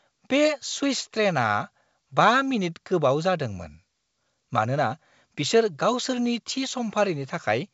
बे स्विस ट्रेनआ 5 मिनिट गोबाव जादोंमोन, मानोना बिसोर गावसोरनि थि समफारिनि थाखाय